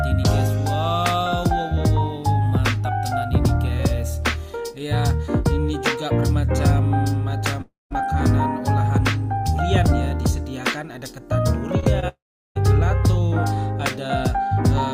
kan ada ketan durian gelato ada uh,